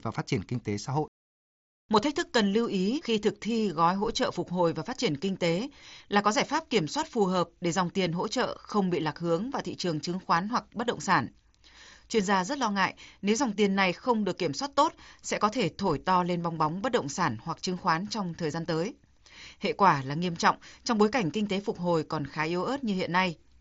và phát triển kinh tế xã hội. Một thách thức cần lưu ý khi thực thi gói hỗ trợ phục hồi và phát triển kinh tế là có giải pháp kiểm soát phù hợp để dòng tiền hỗ trợ không bị lạc hướng vào thị trường chứng khoán hoặc bất động sản. Chuyên gia rất lo ngại nếu dòng tiền này không được kiểm soát tốt sẽ có thể thổi to lên bong bóng bất động sản hoặc chứng khoán trong thời gian tới. Hệ quả là nghiêm trọng trong bối cảnh kinh tế phục hồi còn khá yếu ớt như hiện nay.